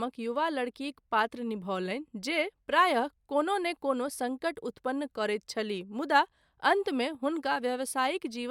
नामक युवा लड़कीक पात्र निभौलनि जे प्रायः कोनो नहि कोनो सङ्कट उत्पन्न करैत छलीह मुदा अन्तमे हुनका व्यवसायिक